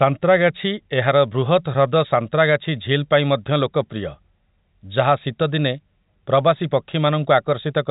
ସାନ୍ତ୍ରାଗାଛି ଏହାର ବୃହତ୍ ହ୍ରଦ ସାନ୍ତ୍ରାଗାଛି ଝିଲ୍ ପାଇଁ ମଧ୍ୟ ଲୋକପ୍ରିୟ, ଯାହା ଶୀତଦିନେ ପ୍ରବାସୀ ପକ୍ଷୀମାନଙ୍କୁ ଆକର୍ଷିତ